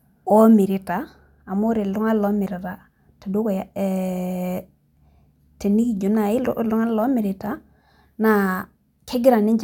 oomiritaa, amu ore iltunganak oomirita te dukuya. tenikijo naji ore iltunganak oomirita kegira ninche